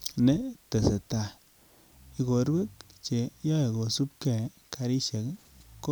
ne teseta. Igorwek che yoe kosubke kariek ko